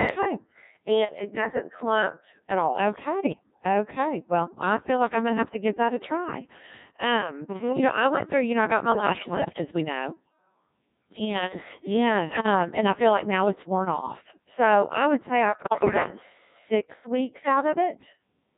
it. Okay. And it doesn't clump at all. Okay. Okay. Well, I feel like I'm going to have to give that a try. Um, mm-hmm. you know, I went through, you know, I got my lash lift as we know. And yes. Um, and I feel like now it's worn off. So I would say I probably okay. got six weeks out of it